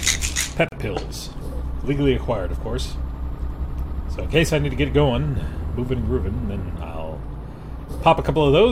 pet pills. Legally acquired, of course. But in case I need to get going, moving and grooving, then I'll pop a couple of those